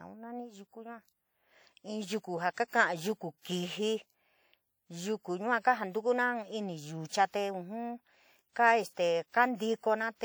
¿naun nani yuku yua? Inn yuku jaa kaka yuku kijii, yuku yua kaajatukuna ini yucha tee ujun kaii kantikona